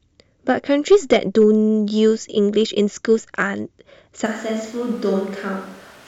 but countries that do use English in schools are successful don't count